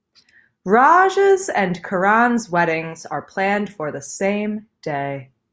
Raj's and Karan's weddings are planned for the same day.